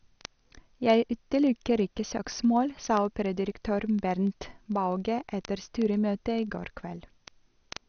Jeg utelukker ikke søksmål , sa operadirektør Bernt Bauge etter styremøtet i går kveld.